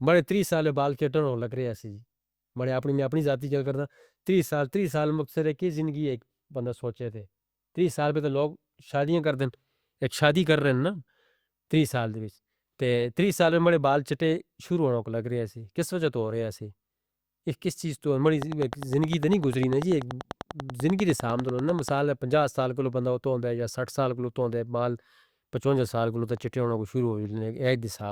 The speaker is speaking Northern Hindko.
وڈے تریس سال دے بال کٹنے ہون لگ رہے ہیں۔ اسی جی وڈے اپنی ذاتی کہہ کر دا تریس سال۔ تریس سال مقصد ہے کہ زندگی اک بندہ سوچے دے تریس سال پہلوں لوک شادیاں کر دیندے۔ اک شادی کر رہنا تریس سال دے وچ، تریس سال وچ وڈے بال کٹے شروع ہون لگ رہے ہیں۔ کس وجہ توں ہو رہے ہیں؟ اسی چیز توں زندگی دی نہیں گزری نا جی۔ زندگی دے سامنے نا مثال ہے، پنجاہ سال پہلوں بندہ ہندا ہووے دے یا ساٹھ سال پہلوں ہوندے ہیں۔ بال پچپن جا سال پہلوں کٹے ہون شروع ہو جاندے، ایہہ دے حساب